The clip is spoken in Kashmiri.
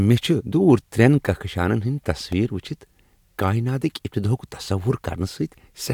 مے٘ چھِ دوٗر ترٛین كہككشانن ہندۍ تصویر وٗچھِتھ کایناتٕکۍ ابتداہُک تصور كرنہٕ سٕتۍ